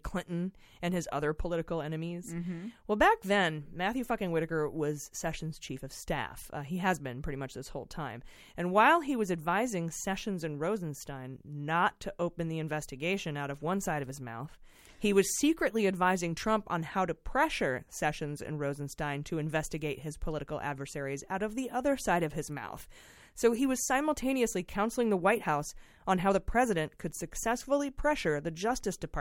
Clinton and his other political enemies? Mm-hmm. Well, back then, Matthew fucking Whitaker was Sessions' chief of staff. Uh, he has been pretty much this whole time. And while he was advising Sessions and Rosenstein not to open the investigation out of one side of his mouth, he was secretly advising Trump on how to pressure Sessions and Rosenstein to investigate his political adversaries out of the other side of his mouth mouth. So he was simultaneously counseling the White House on how the president could successfully pressure the Justice